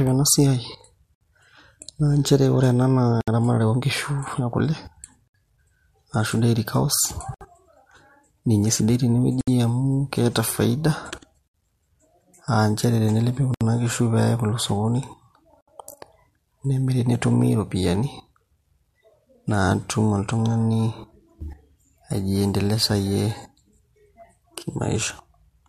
tena siai naa nchere ore ena naa eramatare oonkishu ekule arashu dairy cows ninye sidai tenewueji amu keeta faida aa nchere tenelepi kuna kishu pee iya kule osokoni nemiri netumi iropiyiani naa itum oltung'ani aijiendelesayie kimaisha.